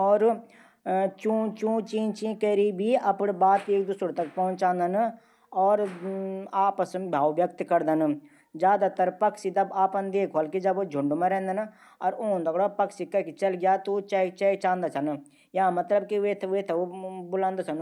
और च्यूं च्यूं चीं चीं कैरी भी अपडी बात एक दूशर तक पहुंचादन। और आपस मा भाव व्यक्त कर दन। ज्यादातर पक्षी देखी होला जब ऊ झुंड मा रैदन। और ऊ दगडो पक्षी कखी चलिग्या तू चैखादा छन। या मतलब कि ऊ वैथे अपड पास बुलांदा छन।